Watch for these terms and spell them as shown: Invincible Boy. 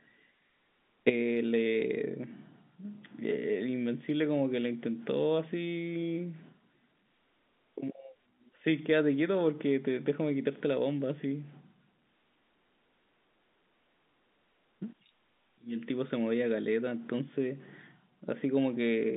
eh, le, el invencible como que le intentó así, sí, quédate quieto porque te, déjame quitarte la bomba así. Y el tipo se movía galeta, entonces así como que